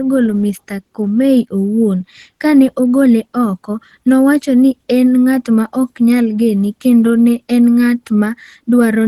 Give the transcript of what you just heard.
golo Mr Comey owuon, Ka ne ogole oko, nowacho ni en ng’at ma ok nyal gene kendo ni en ng’at ma dwaro